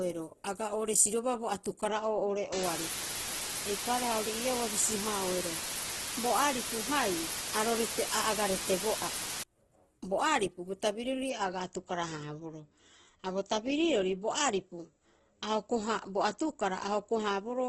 aga oo'ore sirobaa bo atukara'oo oo'ore oari. Eipaareha ori ii'aa ua bisio- haa'oeroo, bo aripu haia a ro rete, a aga retebo a. Bo aripu bo tabirirori a aga atukara- haaboroo, ha bo tabirirori bo aripu a hoko- haa, bo atukara ha hoko- haaboroo